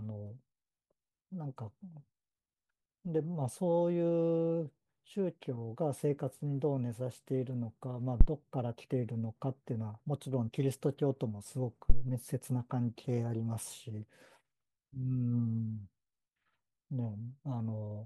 の、なんか、で、まあそういう宗教が生活にどう根ざしているのか、まあどっから来ているのかっていうのは、もちろんキリスト教ともすごく密接な関係ありますし、うん。ね、あの、